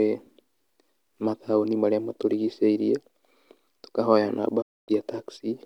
mataũni marĩa matũrigicĩirie, tũkahoya namba cia taxi